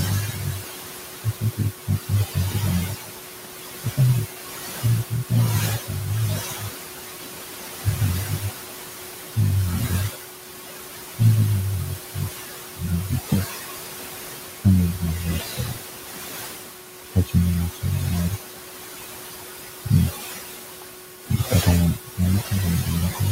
madongo dongo, manyiso ni nitie gik ma e saende gi mondo eka. Ochalo bende ka, gini kendo chalo mana kaka ma inyalo loso go kata saende be. Kinene maber. Mano e gima anyalo neno kae e gigi te, ka angiyo gi maler kendo ka achungé ratiro mara.[um] kata ngáma okwongo ni be omako